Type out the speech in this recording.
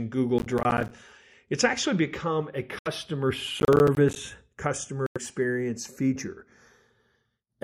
Google Drive. It's actually become a customer service, customer experience feature.